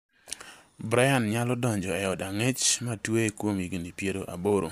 Brian nyalo donjo e od ang'ech matweye kuom higni piero aboro.